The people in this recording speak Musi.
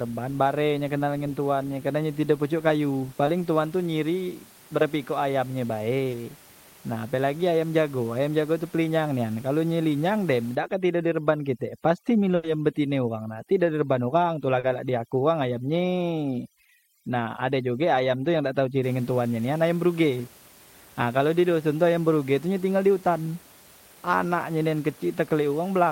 reban bare nye kenal ngan tuan nye karne ye tidok pocok kayu paling tuan tu ngiri berapo ikok ayam nye bae, nah apelagi ayam jago, ayam jago tu pelinyang nian, kalo ni linyang dem dak ke tidok di reban kite pasti milu ayam betine wang nah tido di reban wang tula galak di aku wang ayam nye, nah ade juge ayam tu yang dak tau ciri dengan tuan nye nian ayam bruge, nah kalu di duson tu ayam bruge tu tinggal di utan anak nye nian kecik te kliuk wong berahai